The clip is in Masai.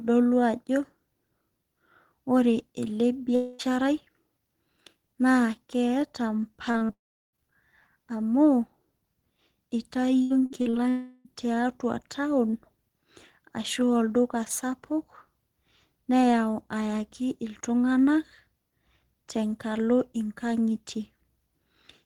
ajo ore ele biashara i naa keeta mpango amu itayio nkilani tiatua town ashu olduka sapuk neyau ayaki iltung'anak tenkalo inkang'itie .